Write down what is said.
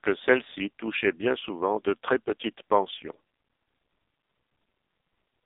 que celles-ci touchaient bien souvent de très petites pensions.